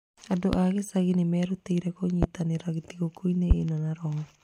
Andũ a gĩcagi nĩ merutĩire kũnyitanĩra thigũkũ-inĩ ĩno na roho.